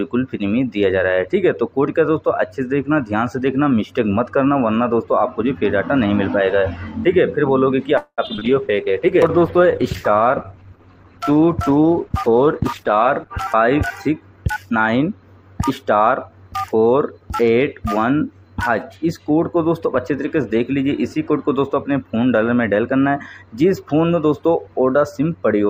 बिल्कुल फ्री में दिया जा रहा है ठीक है तो कोड का दोस्तों अच्छे से देखना ध्यान से देखना मिस्टेक मत करना वरना दोस्तों आपको जो फ्री डाटा नहीं मिल पाएगा ठीक है फिर बोलोगे कि आपकी वीडियो फेक है ठीक है और दोस्तों star two two four star five six nine star four eight one हाँ इस कोड को दोस्तों अच्छे तरीके से देख लीजिए इसी कोड को दोस्तों अपने फ़ोन डायलर में डायल करना है जिस फ़ोन में दोस्तों ओडा सिम पड़ी हो